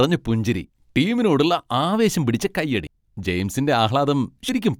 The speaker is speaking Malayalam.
നിറഞ്ഞ പുഞ്ചിരി, ടീമിനോടുള്ള ആവേശം പിടിച്ച കയ്യടി, ജെയിംസിന്റെ ആഹ്ലാദം ശരിക്കും